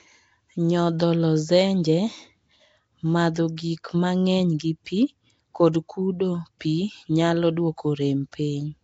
Nyotho lozenje, madho gik mang�eny gi pi, kod kudo pi nyalo dwoko rem piny.